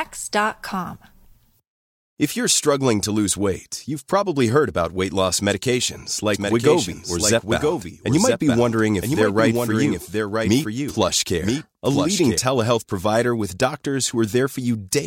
Saks.com. If you're struggling to lose weight, you've probably heard about weight loss medications like Wegovy or Zepbound, and you might be wondering if they're right for you. Meet Plush Care, a leading telehealth provider with doctors who are there for you day